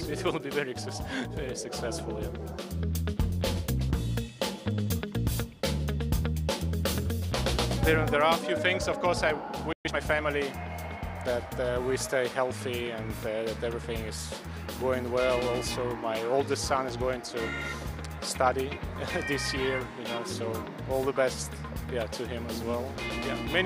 it will be very, very successful. Yeah. There, there, are a few things. Of course, I wish my family that uh, we stay healthy and uh, that everything is going well. Also, my oldest son is going to study this year, you know, so all the best yeah, to him as well. Yeah, many